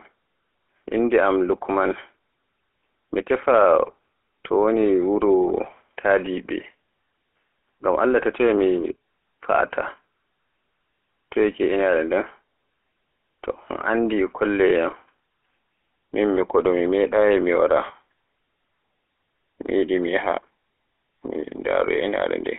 innde am Lukman mi tefa to woni wuro taadiɓe, ngam Alla ta toye mi fa'ata? toy ke inaare nden? To on anndi kolleyam, min mi joɗo, mi meɗaayi mi wara, mi yiɗi min yaha mi ndarooya inaare nden.